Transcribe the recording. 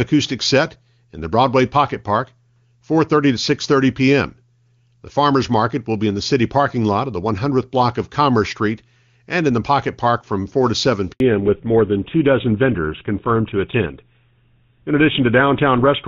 acoustic set in the Broadway Pocket Park 4:30 to 6:30 p.m. The farmers market will be in the city parking lot of the 100th block of Commerce Street and in the Pocket Park from 4 to 7 p.m. with more than 2 dozen vendors confirmed to attend. In addition to downtown restaurants,